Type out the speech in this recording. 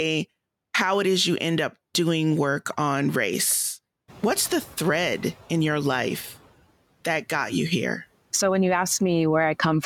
how it is you end up doing work on race, what's the thread in your life that got you here? So, when you asked me where I come